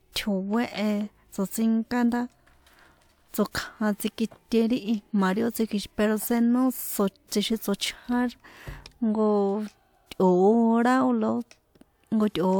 tjoe̱ e tsotsinká ndá tsokjan tsikite ri ijma̱ ri ó tskikji pero senó si tsjixin tsochján jnko tꞌo̱ hora la ó jnko tꞌo̱